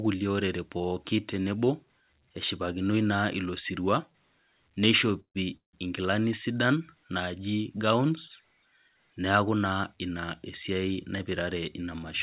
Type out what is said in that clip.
kuliue orere naake tenebo naa eshipakinoi ilo sirua neishopi inkilani sidan naaji gawns neaku naa ina esiai sidai naipirare ina masho.